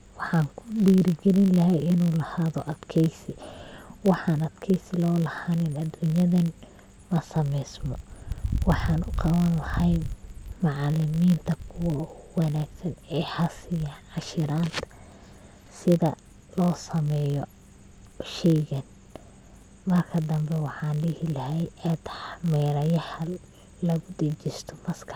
waxaan kudhiiri gelin lahaa inu lahaado adkeysi, waxan adkeysi loo lahanin adunyadan masameysmo, waxan uqawani lahay macaaliminta kuwo ogu wanaagsan ee hasiyan cashiranta sida loo sameeyo sheygan, marka dambe waxan dhihi lahay ad melayahan lagudejisto maskaxda,